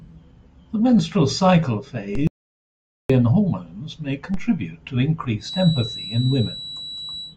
The menstrual cycle phase hormones may contribute to increased empathy in women.